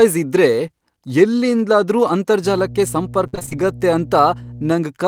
ಇದ್ರೆ ಎಲ್ಲಿಂದ್ಲಾದ್ರೂ ಅಂತರ್ಜಾಲಕ್ಕೆ ಸಂಪರ್ಕ ಸಿಗತ್ತೆ ಅಂತ ನಂಗ್